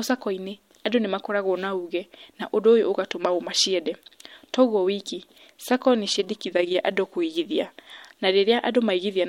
sacco-inĩ andũ nĩ makoragwo na uge, na ũndũ ũyũ ũgatũma maciende. Toguo wiki, sacco nĩciendekithagia andũ kũigithia na rĩrĩa andũ maigithia